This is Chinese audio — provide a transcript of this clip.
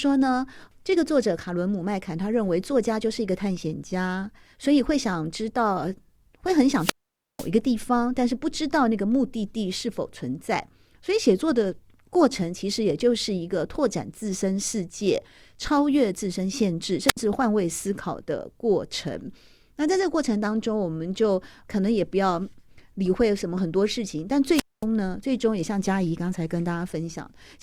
说呢，这个作者卡伦姆麦坎他认为，作家就是一个探险家，所以会想知道。会很想个地方，但是不知道那个目的地是否存在。所以写作的过程其实也就是一个拓展自身世界、超越自身限制，甚至换位思考的过程。那在这个过程当中，我们就可能也不要理会什么很多事情。但最终呢，最终也像佳怡刚才跟大家分享，其